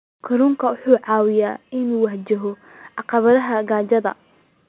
Kalluunku waxa uu caawiyaa in uu wajaho caqabadaha gaajada.